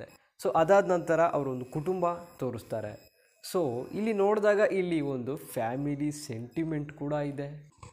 so ಅದಾದ ನಂತರ ಅವರೊಂದು ಕುಟುಂಬ ತೋರಿಸ್ತಾರೆ ಸೊ ಇಲ್ಲಿ ನೋಡಿದಾಗ ಇಲ್ಲಿ ಒಂದು ಫ್ಯಾಮಿಲಿ ಸೆಂಟಿಮೆಂಟ್ ಕೂಡ ಇದೆ